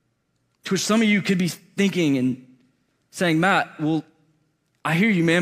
To which some of you could be thinking and saying, Matt, well, I hear you, man,